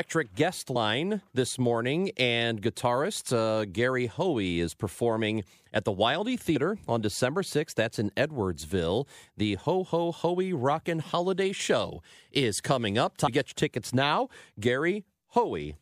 Electric guest line this morning, and guitarist uh, Gary Hoey is performing at the Wildey Theater on December 6th. That's in Edwardsville. The Ho Ho Hoey Rockin' Holiday Show is coming up. Time to get your tickets now. Gary Hoey